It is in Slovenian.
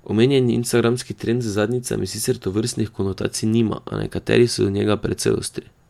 Omenjeni instagramski trend z zadnjicami sicer tovrstnih konotacij nima, a nekateri so do njega precej ostri.